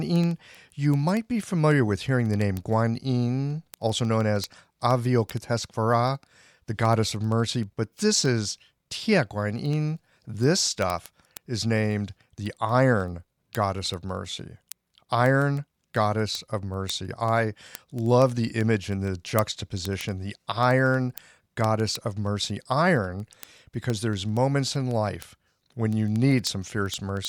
Guanyin. You might be familiar with hearing the name Guanyin, also known as Avalokiteshvara, the goddess of mercy, but this is Tie Guanyin. This stuff is named the Iron Goddess of Mercy. Iron Goddess of Mercy. I love the image and the juxtaposition, the iron goddess of mercy iron because there's moments in life when you need some fierce mercy.